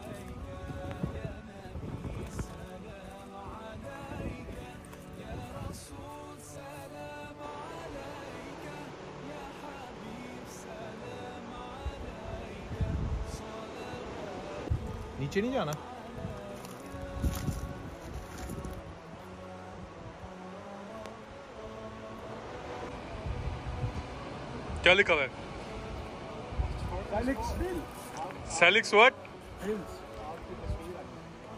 नीचे नहीं जाना क्या लिखा है सेलिक्स व्हाट